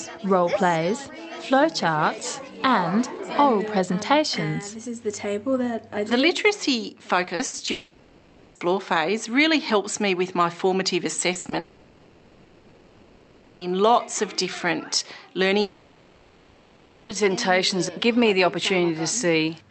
role plays, flowcharts, and oral presentations. This is the table that I did. The literacy focus during explore phase really helps me with my formative assessment in lots of different learning representations give me the opportunity to see